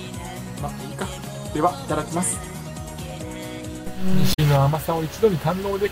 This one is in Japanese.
まあいいかではいただきます2類の甘さを一度に堪能で